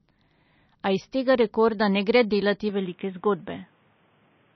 A iz tega rekorda ne gre delati velike zgodbe.